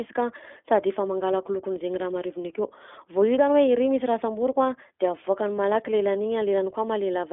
miesika sady efa mangalaka lokon'zaigny raha marivony akeo, vao hitany hoe iry misy raha samboriko a de avoakany malaky lelany igny a, lelany koa ma le lava